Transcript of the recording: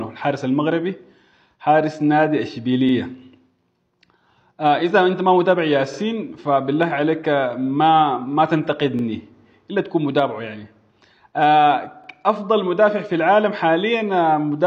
الحارس المغربي حارس نادي أشبيلية آه، اذا انت ما متابع ياسين فبالله عليك ما ما تنتقدني الا تكون متابعه يعني آه، افضل مدافع في العالم حاليا آه،